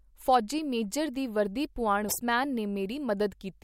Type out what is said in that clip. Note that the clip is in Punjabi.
ਫੌਜੀ ਮੇਜਰ ਦੀ ਵਰਦੀ ਪੁਆਣ ਡਰੈਸ-ਮੈਨ ਨੇ ਮੇਰੀ ਮਦਦ ਕੀਤੀ